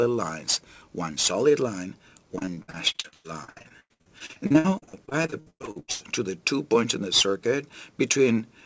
lines, one solid line, one dashed line. Now apply the probes to the two points in the circuit between